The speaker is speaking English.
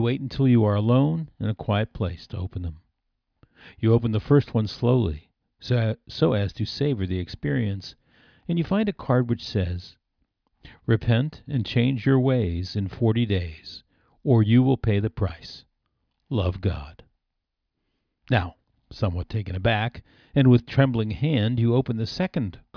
wait until you are alone in a quiet place to open them. You open the first one slowly so, so as to savor the experience, and you find a card which says, Repent and change your ways in 40 days, or you will pay the price. Love God. Now, somewhat taken aback, and with trembling hand, you open the second